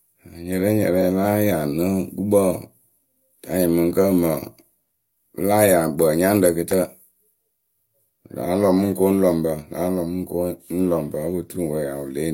nyɛrɛnyɛrɛyǝ láa yaa nǝ gukpǝǝ ka nyɩŋ mɨŋkǝ́ ǝmǝ pɨ láa yaa gbǝǝnyaŋrǝ kɨtǝ láa lɔ mɨ ŋ ko ŋ lɔ ŋ pǝ láa lɔ mɨ ŋ ko ŋ lɔ ŋ pǝ o po turu ŋwe wǝ ya wǝ lée yee